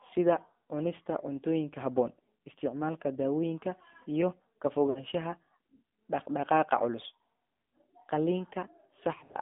sida cunista cuntooyinka habboon isticmaalka dawooyinka iyo ka fogaanshaha dhaqdhaqaga culus ,qaliiinka saxda